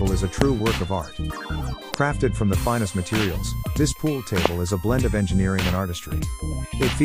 is a true work of art. Crafted from the finest materials, this pool table is a blend of engineering and artistry. It